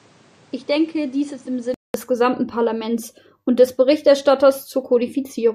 Ich denke, dies ist im Sinne des gesamten Parlaments und des Berichterstatters zur Kodifizierung.